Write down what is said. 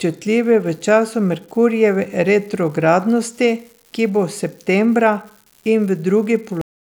občutljivi v času Merkurjeve retrogradnosti, ki bo septembra, in v drugi polovici